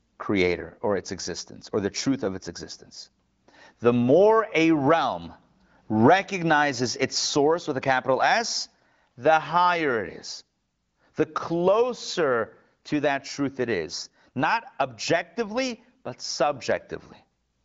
creator or its existence or the truth of its existence. The more a realm recognizes its source with a capital S, the higher it is, the closer to that truth it is. Not objectively, but subjectively